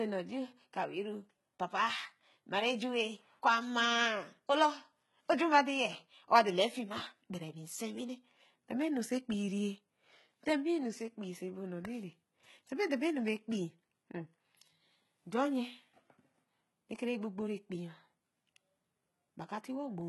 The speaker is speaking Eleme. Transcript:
ka weeru papa. ma ra ju weeh. koh amai. oju modea oo afiema borai nsewine. Damainu sey kpiri yee. damanu say ekpee sai abo nonee. saibae damainu bae ekpee. a joh nye ra kekere ogbobori ekpee yan ba ka tinwo gbo